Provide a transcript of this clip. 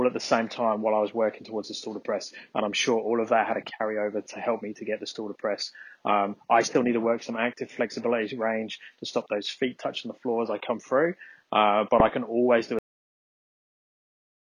at the same time while I was working towards the stalder press. And I'm sure all of that had a carryover to help me to get the stalder press. Um, I still need to work some active flexibility range to stop those feet touching the floor as I come through. Uh, but I can always do a